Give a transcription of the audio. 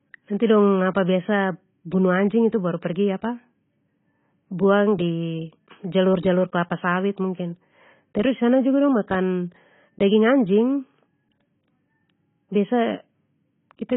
Nanti dong biasa bunuh anjing itu baru pergi buang di jalur jalur kelapa sawit mungkin, terus sana juga dong makan daging anjing. Biasa, kita